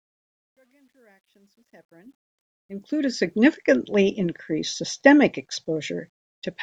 Drug interactions with Heparin include a significantly increased systemic exposure to